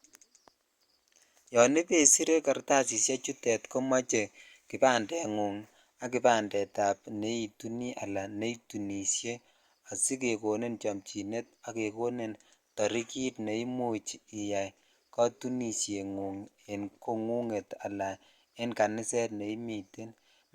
(puse) yan ibaisir kartasishe chutet komoche kipande ngung ak nebo neituni ala netunishe asijekonin chomchinet ak kekonin torikit ne much iyai jatunishe ngug en kongunget ala en kaniset neimiten